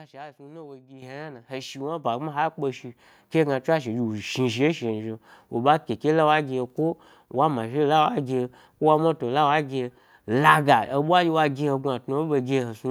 tswashe a snu na wo gi he yna na, he shi wna ba gbma, ha kpe shi ke hegna tswashe wo shni zhi e shan zhi’o wo ɓa ke ke la wa gi he wa mashi la wa gi ha ko, wa moto lawna wa gi he, la-ga eɓwa eɗye wa gi he gnutnu yna wo ɓe gihe, he snu